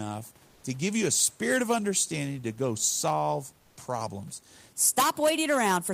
enough to give you a spirit of understanding to go solve problems. Stop waiting around for